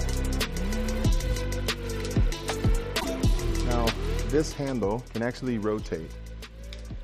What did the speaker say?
this handle can actually rotate